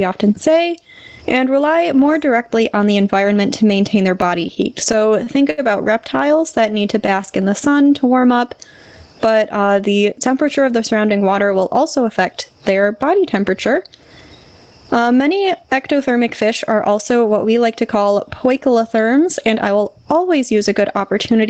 often say, and rely more directly on the environment to maintain their body heat. So think about reptiles that need to bask in the sun to warm up, but uh, the temperature of the surrounding water will also affect their body temperature. Uh, many ectothermic fish are also what we like to call poikilotherms, and I will always use a good opportunity